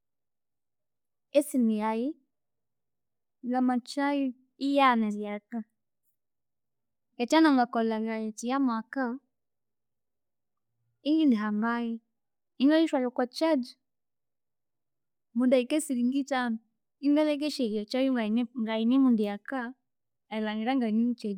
Esimu yayi namakyayu iyaghana eryaka ekyanangakolha ngaithi yamaka ingindihambayu ingayithwala okwa charge mudakika esiringithanu ingalengesya eryakyayu ngaine ngainemwindyaka erilangira ngayinemu